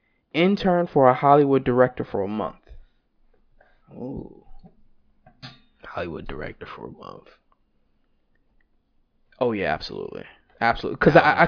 intern for a Hollywood director for a month? Ooh. Hollywood director for a month. Oh yeah, absolutely. Absolutely, because I, I